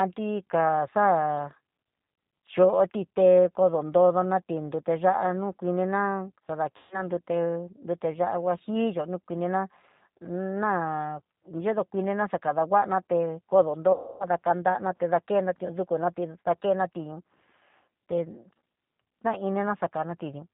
anti a xa'a yo'ó tité kodontongona ti nruya'á no kuiina xadakena nrutenruté ya'á huajillo no kuina ná yudokuininá xakadanguana té kodo nrodona dakandanaté dakenaté dukunati te ta inina xakana tidin.